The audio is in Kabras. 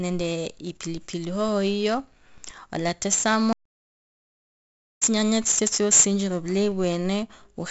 nendee epilipili hoho yiyo olatasamo. tsinyanya tsitsu tsasinjire ovula alatasomo,